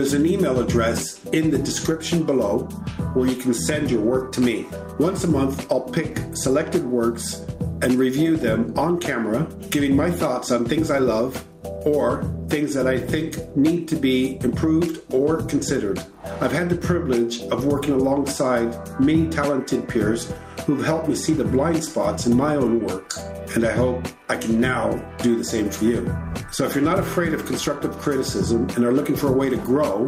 there's an email address in the description below where you can send your work to me. Once a month, I'll pick selected works and review them on camera, giving my thoughts on things I love or things that I think need to be improved or considered. I've had the privilege of working alongside many talented peers who've helped me see the blind spots in my own work, and I hope I can now do the same for you. So if you're not afraid of constructive criticism and are looking for a way to grow,